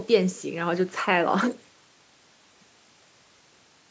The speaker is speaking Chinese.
变形，然后就菜了。